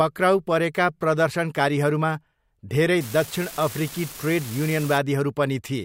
पक्राउ परेका प्रदर्शनकारीहरूमा धेरै दक्षिण अफ्रिकी ट्रेड युनियनवादीहरू पनि थिए।